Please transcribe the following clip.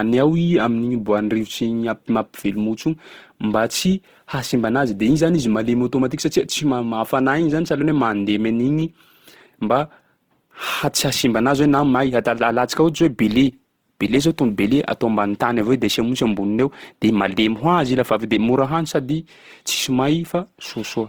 ao i amin'igny iboahan'ny rivotry igny amp- mampivelo motro igny mba tsy hahasimba anazy de igny zany izy malemy automatique satsia tsy mam- hafana igny zany sahalan'ny hoe mandemy an'igny mba ha- tsy hahasimba anazy na may, atal- alatsika ohatsy hoe bele, bele zao atao ny bele atao ambany tany avao i de asia motro amboniny eo de malemy hoazy rafa avy de mora hany sady tsisy may fa soasoa.